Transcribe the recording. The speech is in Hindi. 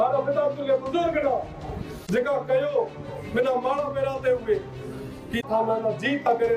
मारा पिता तुझे बुजुर्ग ना जेका कयो बिना माड़ा मेरा ते हुए कि था ना जीता मेरे